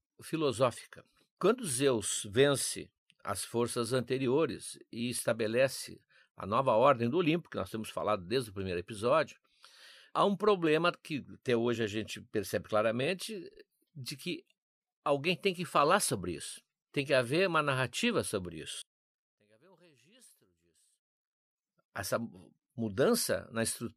filosófica. Quando Zeus vence as forças anteriores e estabelece a nova ordem do Olimpo, que nós temos falado desde o primeiro episódio, há um problema que até hoje a gente percebe claramente de que alguém tem que falar sobre isso, tem que haver uma narrativa sobre isso, tem que haver um registro disso. Essa mudança na estrutura